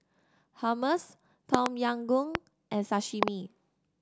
Hummus Tom Yam Goong and Sashimi